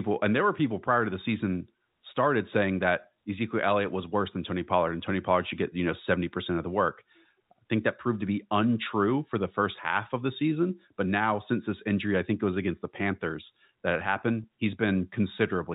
people, and there were people prior to the season started saying that Ezekiel Elliott was worse than Tony Pollard, and Tony Pollard should get you know 70 percent of the work. I think that proved to be untrue for the first half of the season, but now since this injury, I think it was against the Panthers that it happened. He's been considerably